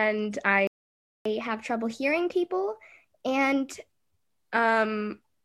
and I have trouble hearing people, and um,